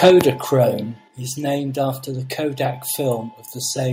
"Kodachrome" is named after the Kodak film of the same